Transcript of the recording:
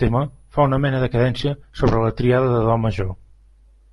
tema fa una mena de cadència sobre la tríada de do major.